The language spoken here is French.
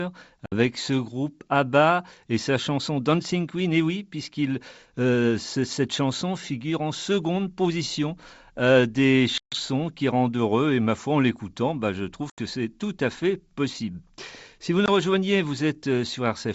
avec ce groupe ABBA et sa chanson Dancing Queen, et oui, puisqu'il euh, cette chanson figure en seconde position euh, des chansons qui rendent heureux, et ma foi, en l'écoutant, bah, je trouve que c'est tout à fait possible. Si vous nous rejoignez, vous êtes euh, sur RCF